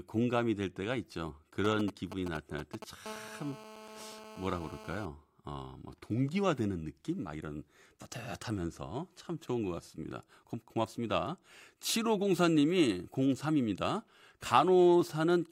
공감이 될 때가 있죠. 그런 기분이 나타날 때 참 뭐라 고 그럴까요? 어, 뭐 동기화되는 느낌 막 이런 뿌듯하면서 참 좋은 것 같습니다. 고, 맙습니다 7504님이 03입니다. 간호사는